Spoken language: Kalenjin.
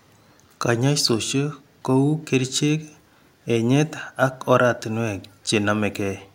Kanyoisoshek ko u kerichek, enyet ak oratinwek che nome gee.